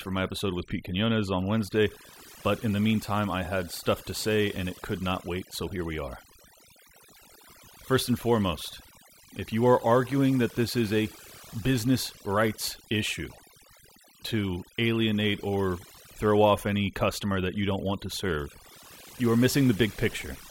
for my episode with Pete Quinones on Wednesday. But in the meantime, I had stuff to say and it could not wait. So here we are. First and foremost, if you are arguing that this is a business rights issue to alienate or throw off any customer that you don't want to serve, you are missing the big picture.